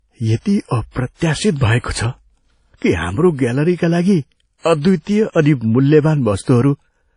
यति अप्रत्याशित भएको छ कि हाम्रो ग्यालरीका लागि अद्वितीय अनि मूल्यवान वस्तुहरू